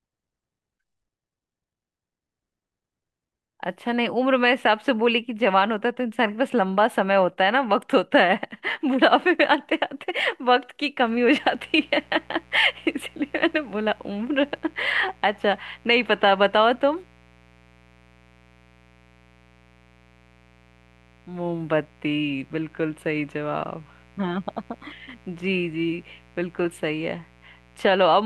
अच्छा नहीं उम्र में हिसाब से बोली कि जवान होता है तो इंसान के पास लंबा समय होता है ना वक्त होता है बुढ़ापे में आते आते वक्त की कमी हो जाती है इसलिए मैंने बोला उम्र अच्छा नहीं पता बताओ तुम मोमबत्ती बिल्कुल सही जवाब हाँ जी जी बिल्कुल सही है चलो अब